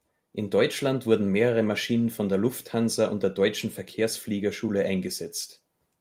In Deutschland wurden mehrere Maschinen von der Lufthansa und der Deutschen Verkehrsfliegerschule eingesetzt.